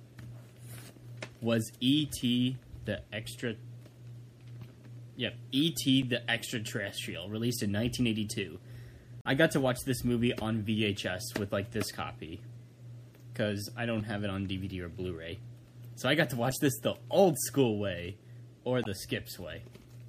was E.T. the Extra. Yep, E.T. the Extraterrestrial, released in 1982. I got to watch this movie on VHS with like this copy because I don't have it on DVD or Blu ray. So I got to watch this the old school way or the skips way.